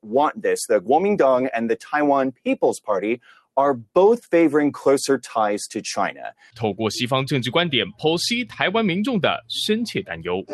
want this, the Kuomintang and the Taiwan People's Party, are both favoring closer ties to China. 透过西方政治观点剖析台湾民众的深切担忧。